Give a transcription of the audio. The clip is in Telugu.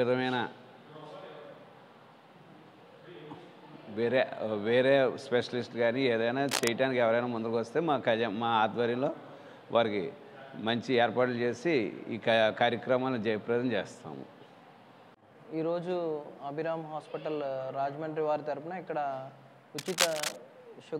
విధమైన వేరే వేరే స్పెషలిస్ట్ కానీ ఏదైనా చేయడానికి ఎవరైనా ముందుకు వస్తే మా కళ్యాణ మా ఆధ్వర్యంలో వారికి మంచి ఏర్పాట్లు చేసి ఈ కార్యక్రమాలను జయప్రదం చేస్తాము ఈరోజు అభిరామ్ హాస్పిటల్ రాజమండ్రి వారి తరపున ఇక్కడ ఉచిత